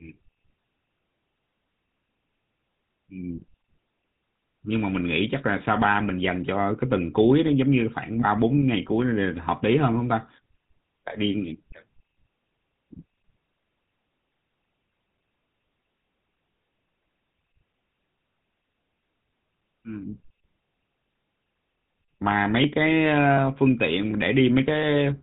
Ừ, ừ. Nhưng mà mình nghĩ chắc là Sapa mình dành cho cái tuần cuối đó giống như khoảng ba bốn ngày cuối đó là hợp lý hơn không ta? Tại đi ừ. mà mấy cái ờ, phương tiện để đi mấy cái